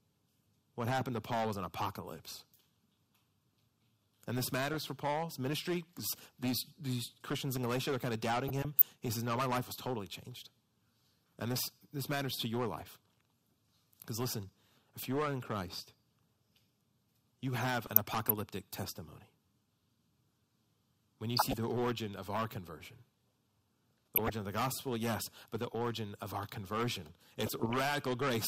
What happened to Paul was an apocalypse. And this matters for Paul's ministry because these, these Christians in Galatia, they're kind of doubting him. He says, No, my life was totally changed. And this, this matters to your life. Because listen, if you are in Christ, you have an apocalyptic testimony. When you see the origin of our conversion, the origin of the gospel, yes, but the origin of our conversion, it's radical grace